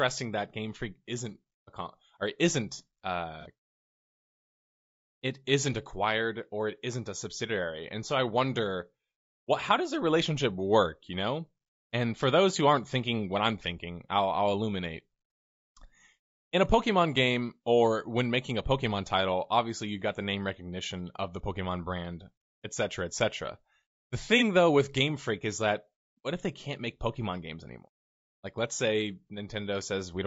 interesting that Game Freak isn't a con- or isn't uh, it isn't acquired or it isn't a subsidiary. And so I wonder, what how does a relationship work, you know? And for those who aren't thinking what I'm thinking, I'll, I'll illuminate. In a Pokemon game or when making a Pokemon title, obviously you got the name recognition of the Pokemon brand, etc., etc. The thing though with Game Freak is that what if they can't make Pokemon games anymore? Like let's say Nintendo says we